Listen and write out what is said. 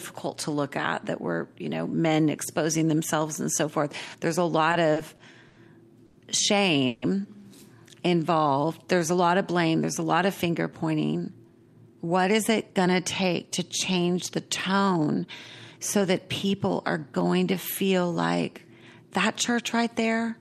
difficult to look at that were, you know, men exposing themselves and so forth. There's a lot of shame involved, there's a lot of blame, there's a lot of finger pointing. What is it going to take to change the tone so that people are going to feel like that church right there?